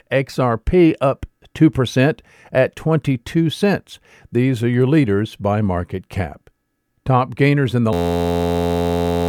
XRP up 2% at 22 cents. These are your leaders by market cap. Top gainers in the